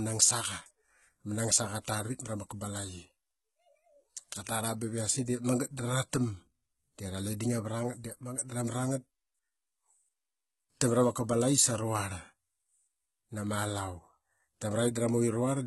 nangasaqa qa tarvit namra ma kabalaqi. Katarl aa ba ip yase da ra ratam dii ra le ding navra ngat. Diip mangat dara mrangat. Ta mra ma kabalayi sa ruarl nama alau. T a mra qi da ra muqi raurl